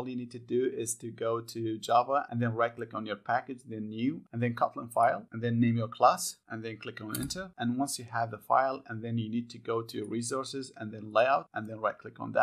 you need to do is to go to Java and then right click on your package, then new, and then Kotlin file, and then name your class, and then click on enter. And once you have the file, and then you need to go to resources and then layout, and then right click on